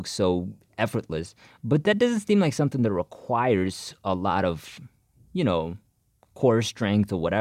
so effortless, but that doesn't seem like something that requires a lot of, you know, core strength or